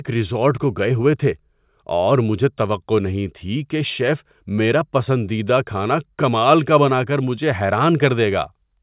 ایک ریزورٹ کو گئے ہوئے تھے اور مجھے توقع نہیں تھی کہ شیف میرا پسندیدہ کھانا کمال کا بنا کر مجھے حیران کر دے گا۔